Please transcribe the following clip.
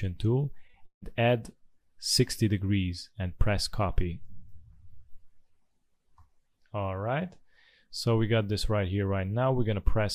tool add 60 degrees and press copy all right so we got this right here right now we're gonna press